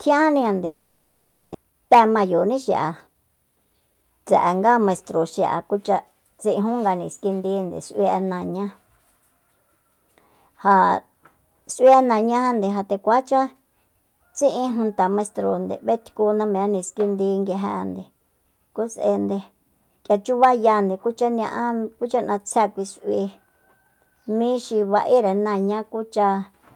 tjiánnijande te mayoníxi'a tse'enga maistro xi'a kucha tsijunga niskindinde s'uié náañá ja s'ui'e nañajande ja nde kuacha tsi'in junta maistronde b'etku nami'e niskindi nguijende ku s'aende k'ia chubá kucha ña'á kucha 'natsjé kui s'ui míxi ba'ere náañá kucha